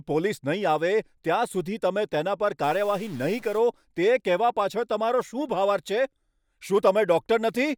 Police નહીં આવે ત્યાં સુધી તમે તેના પર કાર્યવાહી નહીં કરો તે કહેવા પાછળ તમારો શું ભાવાર્થ છે? શું તમે ડૉક્ટર નથી?